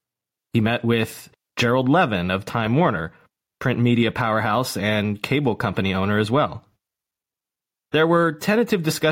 He met with Gerald Levin of Time Warner, print media powerhouse and cable company owner as well. There were tentative discussions